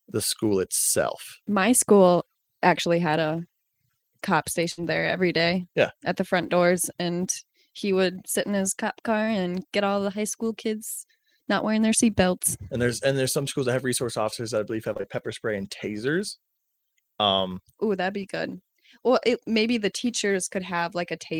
the school itself. My school actually had a cop stationed there every day. Yeah. At the front doors and he would sit in his cop car and get all the high school kids not wearing their seatbelts. And there's and there's some schools that have resource officers that I believe have like pepper spray and tasers. Um, Ooh, that'd be good. Well, it, maybe the teachers could have like a